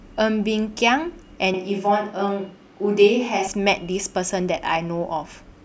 Ng Bee Kia and Yvonne Ng Uhde has Met This Person that I know of